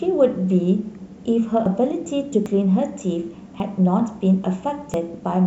would be if her ability to clean her teeth had not been affected by